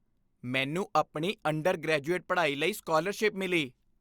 ਮੈਨੂੰ ਆਪਣੀ ਅੰਡਰਗ੍ਰੈਜੁਏਟ ਪੜ੍ਹਾਈ ਲਈ ਸਕਾਲਰਸ਼ਿਪ ਮਿਲੀ।